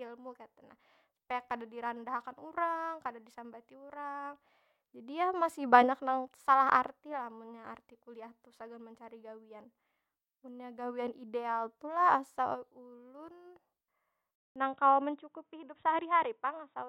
ilmu kaytu nah. Supaya kada dirandahakan urang, kada disambati urang. Jadi yah masih banyak nang salah arti lah, munya arti kuliah tu sagan mencari gawian. Munnya gawian ideal tu lah, asa ulun nang kawa mencukupi hidup sehari- hari pang asa